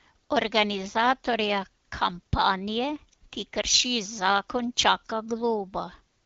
Organizatorja kampanje, ki krši zakon, čaka globa.